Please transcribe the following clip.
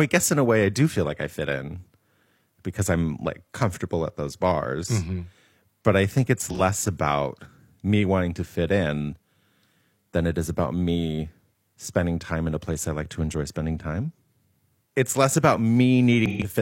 I guess in a way, I do feel like I fit in because I'm like comfortable at those bars. Mm-hmm. But I think it's less about me wanting to fit in than it is about me spending time in a place I like to enjoy spending time it's less about me needing to fit